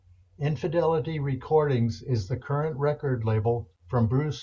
In-Fidelity Recordings is the current record label from Bruce